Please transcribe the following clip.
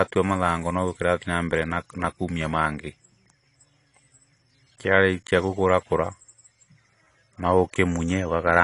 ũratua mathangũ noguo kĩrathiĩ na mbere kumia mangĩ. Kĩarĩkia gũkũrakũra, no ũkĩmunye ũgakaranga